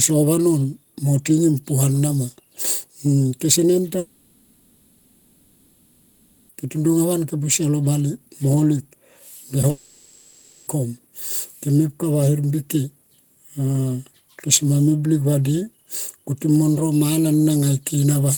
seso vanon mo tingim puana ma kesen tanga ketin tonga van ke posle anga lo bale mo lek ge kom ke mepka va her mbike ah ke sema meblik va di kuti mo nro mana na ina van.